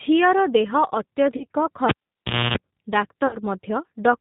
ଝିଅର ଦେହ ଅତ୍ୟଧିକ ଖରାପ୍ ଡାକ୍ତର୍ ମଧ୍ୟ